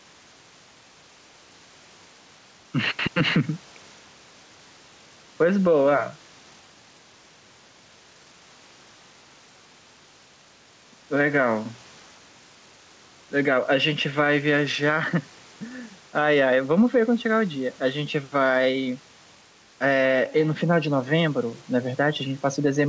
Pois boa, legal, legal. A gente vai viajar. Ai, ai, vamos ver quando chegar o dia. A gente vai. é, e no final de novembro, na verdade, a gente passa o dezembro